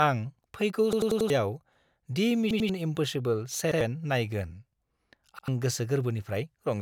आं फैगौ सप्तायाव दि मिशन इम्पसिबोल 7 नायगोन, आं गोसो गोरबोनिफ्राय